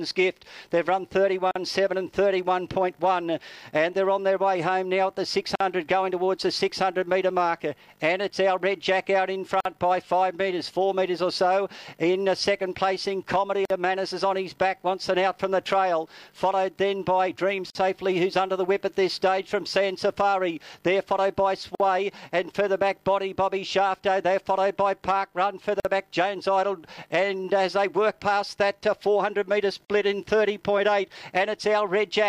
Gift. They've run 31.7 and 31.1, and they're on their way home now at the 600, going towards the 600 metre marker. And it's our Red Jack out in front by five metres, four metres or so in a second placing. Comedy of Manners is on his back once and out from the trail. Followed then by Dream Safely, who's under the whip at this stage from Sand Safari. They're followed by Sway and further back Bonnie Bobby Shafto. They're followed by Park Run. Further back Jones Idle. And as they work past that to uh, 400 metre split in 30.8. And it's our Red Jack.